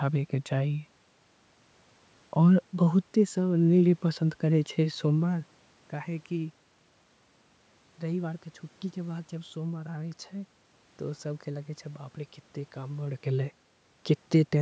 चढ़ाए के